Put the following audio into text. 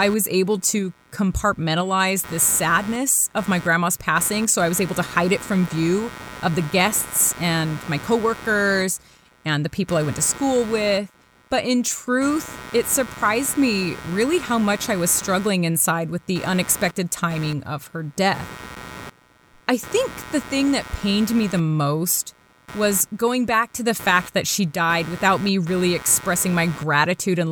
I was able to compartmentalize the sadness of my grandma's passing. So I was able to hide it from view of the guests and my coworkers and the people I went to school with. But in truth, it surprised me really how much I was struggling inside with the unexpected timing of her death. I think the thing that pained me the most was going back to the fact that she died without me really expressing my gratitude and